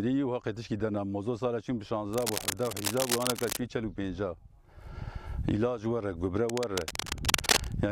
مری و حقیقتش که دنام موضوع سال شین بشانزده و حفده و حجده و آنکه چی چلو پینجا علاج وره گبره وره